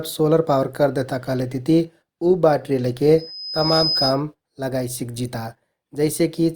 Solar power करदेहता कहलेतिति उ बाट्रि लैके तमाम काम लगाइ सिकजिता । जैसेकि